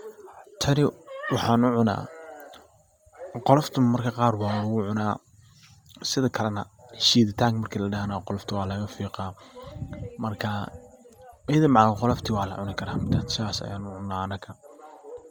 Tani waxaan u cuna qolofta marmarka qaar walagu cuna sidakala na shiiditanka marki ladahana qolofta waa laga fiiqa marka ayada macal qolofta waa lacuni kara sidas ayan u cuna anaka.